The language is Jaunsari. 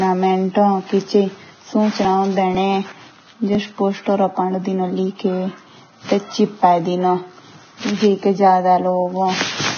जूस किची सुचना ए डेनी टी चिपकाये देदो कोकी। कि जस किचि सुचना या प्रचार अला क्रना।